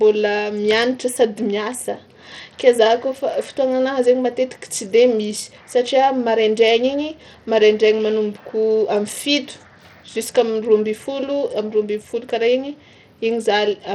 mbôla mianatra sady miasa, ke za kaofa fotoananahy zainy matetika tsy de misy satria maraindraina igny maraindraina manomboko am'fito jusk'am'roa amby folo am'roa amby folo karaha igny igny za l-